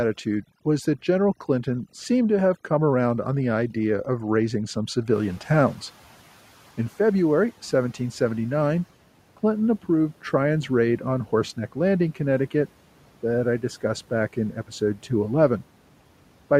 attitude was that General Clinton seemed to have come around on the idea of razing some civilian towns. In February 1779, Clinton approved Tryon's raid on Horseneck Landing, Connecticut, that I discussed back in episode 211. By